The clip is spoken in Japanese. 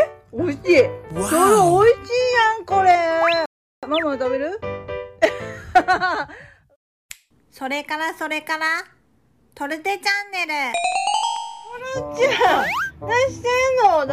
え美味しい。そう、美味しいやん、これ。ママも食べる それからそれから、トルテチャンネル。トルちゃん。何してんの